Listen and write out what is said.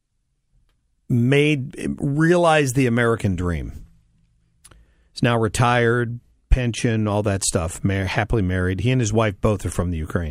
made realized the American dream. He's now retired, pension, all that stuff. Mar- happily married. He and his wife both are from the Ukraine.